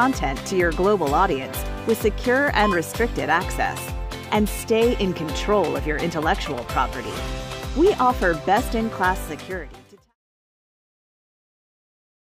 content to your global audience with secure and restricted access, and stay in control of your intellectual property. We offer best-in-class security to tackle the problem of online piracy,